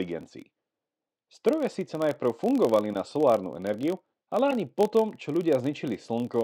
inteligencii. Stroje síce najprv fungovali na solárnu energiu, ale ani potom, čo ľudia zničili slnko,